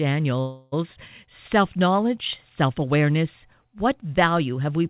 Daniels. Self knowledge, self awareness, what value have we